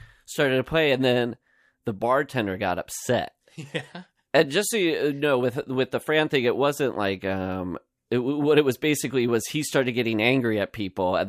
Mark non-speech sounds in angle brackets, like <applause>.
started to play, and then the bartender got upset. <laughs> Yeah. And just so you uh, know, with with the Fran thing, it wasn't like um, it, what it was basically was he started getting angry at people, and